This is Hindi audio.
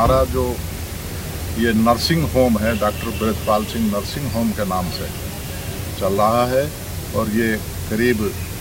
हमारा जो ये नर्सिंग होम है doctor Brajpal Singh nursing home के नाम से चल रहा है और ये करीब